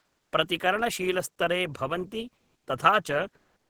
प्रतिकरणशीलस्तरे भवन्ति, तथा च